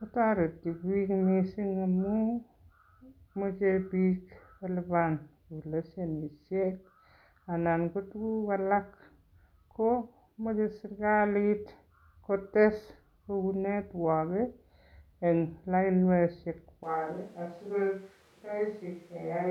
kotoreti biik mising amun imuche biik kolipanen leshenishek anan ko tugul alak. Ko moche serkalit kotes kou network en lainishekwag asikoik rahisi keyai